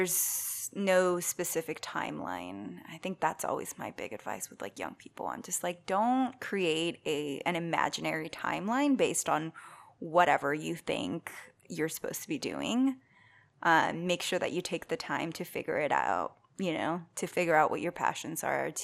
there's no specific timeline. I think that's always my big advice with like young people. I'm just like don't create a an imaginary timeline based on whatever you think you're supposed to be doing. Um, make sure that you take the time to figure it out you know, to figure out what your passions are,